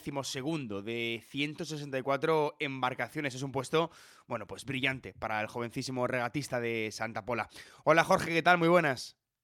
decimosegundo de 164 embarcaciones. Es un puesto, bueno, pues brillante para el jovencísimo regatista de Santa Pola. Hola Jorge, ¿qué tal? Muy buenas.